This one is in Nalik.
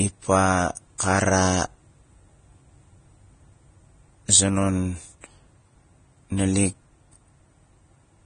ipa kara a zonon nalik